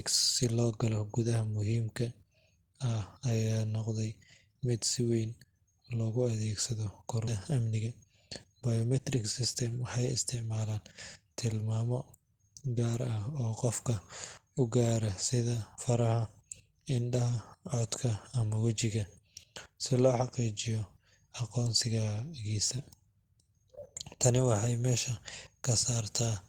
si loo galo goobaha muhiimka ah ayaa noqday mid si weyn loogu adeegsado kor amniga. Biometric systems waxay isticmaalaan tilmaamo gaar ah oo qofka u gaara sida faraha, indhaha, codka ama wejiga si loo xaqiijiyo aqoonsigiisa. Tani waxay meesha ka saartaa